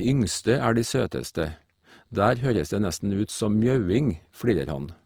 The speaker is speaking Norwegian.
yngste er de søteste , der høres det nesten ut som mjauing, flirer han.